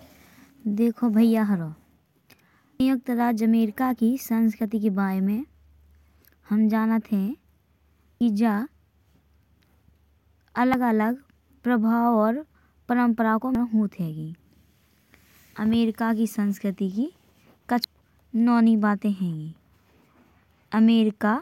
देखो भाईयों संपूर्ण राज्य अमेरिका की संस्कृति के बारे में हम जानत हैं। कि जा अलग अलग प्रभाव और परंपरा को होत हैं। अमेरिका की संस्कृति की कुछ नई बातें हैं। अमेरिका